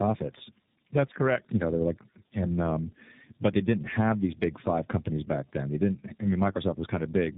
profits. That's correct. You know, they were like, and, um, but they didn't have these big five companies back then. They didn't, I mean, Microsoft was kind of big,